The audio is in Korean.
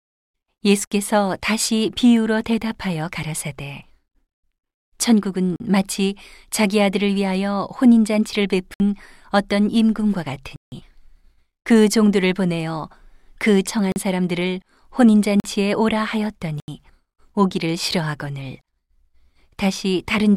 예수께서 다시 비유로 대답하여 가라사대 천국은 마치 자기 아들을 위하여 혼인잔치를 베푼 어떤 임금과 같으니 그 종들을 보내어 그 청한 사람들을 혼인잔치에 오라 하였더니 오기를 싫어하거늘 다시 다른